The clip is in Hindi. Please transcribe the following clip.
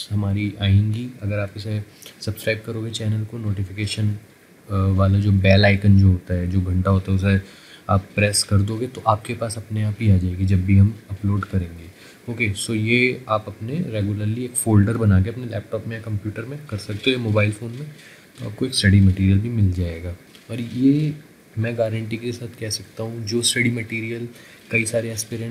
हमारी आएंगी अगर आप इसे सब्सक्राइब करोगे चैनल को नोटिफिकेशन वाला जो बेल आइकन जो होता है जो घंटा होता है उसे आप प्रेस कर दोगे तो आपके पास अपने आप ही आ जाएगी जब भी हम अपलोड करेंगे ओके okay, सो so ये आप अपने रेगुलरली एक फ़ोल्डर बना के अपने लैपटॉप में या कंप्यूटर में कर सकते हो या मोबाइल फ़ोन में तो आपको एक स्टडी मटेरियल भी मिल जाएगा और ये मैं गारंटी के साथ कह सकता हूँ जो स्टडी मटेरियल कई सारे एस्पिरेंट्स